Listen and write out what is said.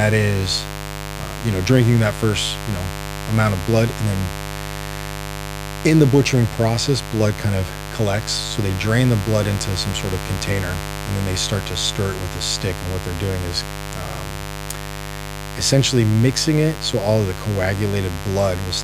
that is, uh, you know, drinking that first, you know, amount of blood and then in the butchering process, blood kind of collects. So they drain the blood into some sort of container and then they start to stir it with a stick. And what they're doing is um, essentially mixing it so all of the coagulated blood will